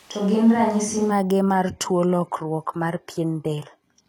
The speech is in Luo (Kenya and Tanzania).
To gin ranyisi mage mar tuo lokruok mar pien del?